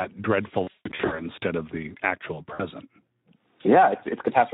that dreadful future instead of the actual present. Yeah, it's it's